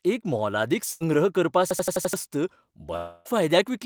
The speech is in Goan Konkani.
एक मोलादीक संग्रह करपासारकी वस्त फायदयाक विकली